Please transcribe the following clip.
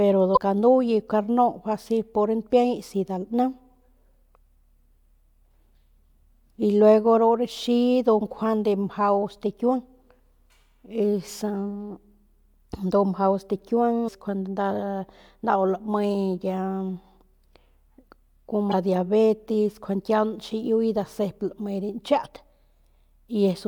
pero kanuye karnu asi por rampiay asi nda lanaung y luego ru raxi ndu njuande mjau stakiuang esa ndu mjau stakiuang njuande nda ya lame kjuande ya como la diabetes njuande kiaun xiiuy nda sep lame rañchaut y eso